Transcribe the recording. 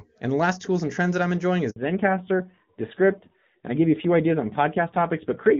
And the last tools and trends that I'm enjoying is Zencastr, Descript, and I give you a few ideas on podcast topics, but create